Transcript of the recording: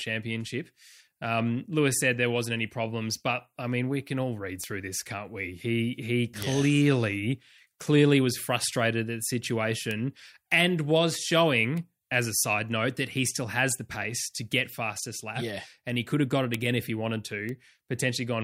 championship. Um, Lewis said there wasn't any problems, but I mean, we can all read through this, can't we? He he yeah. clearly clearly was frustrated at the situation and was showing as a side note that he still has the pace to get fastest lap yeah. and he could have got it again if he wanted to potentially gone